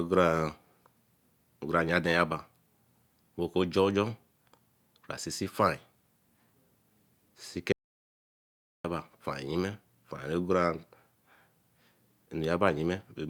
yan aden injabo okujojoh asisifine yime qorah inyaba